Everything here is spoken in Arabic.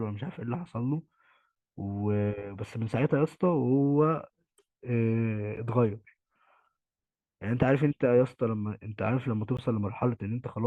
انا مش عارف ايه اللي حصل له وبس من ساعتها يا اسطى وهو آه، اتغير يعني انت عارف انت يا اسطى لما انت عارف لما توصل لمرحله ان انت